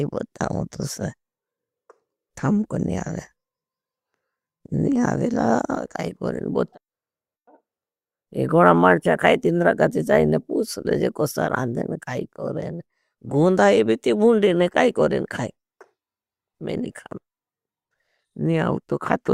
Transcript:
बहुत धाओ तुसरे थाम को नहीं आवें। नहीं आवेला काई कोरें बहुत धाओ तुसरे। एक गणा मार्चा काई तीन रखाते जाएने पूछेच्छो। काई कोरना मार देन काई कोरना खाई मैं ते उडलेन दाल रोटी ओतरे खाम। मैं से नहीं आवें नहीं